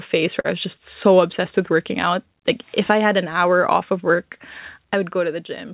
phase where I was just so obsessed with working out. Like, if I had an hour off of work, I would go to the gym,